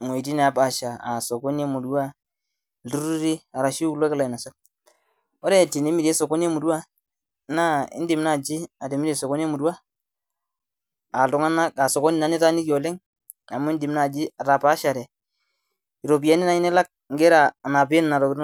aa osokoni lemurua ilturuti ore tenimirie osokoni lemuria naindim naji atimirie osokoni lemuria amu itaaniki atapaashare